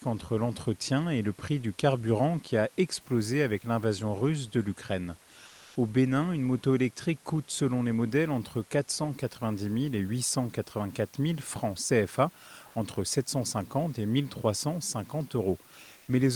entre l'entretien et le prix du carburant qui a explosé avec l'invasion russe de l'Ukraine. Au Bénin, une moto électrique coûte selon les modèles entre 490 000 et 884 000 francs CFA, entre 750 et 1350 euros. Mais les